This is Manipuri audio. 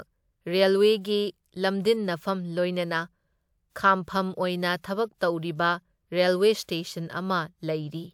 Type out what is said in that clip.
ꯔꯦꯜꯋꯦꯒꯤ ꯂꯝꯗꯤꯟꯅꯐꯝ ꯂꯣꯏꯅꯅ ꯈꯥꯝꯐꯝ ꯑꯣꯏꯅ ꯊꯕꯛ ꯇꯧꯔꯤꯕ ꯔꯦꯜꯋꯦ ꯁ꯭ꯇꯦꯁꯟ ꯑꯃ ꯂꯩꯔꯤ꯫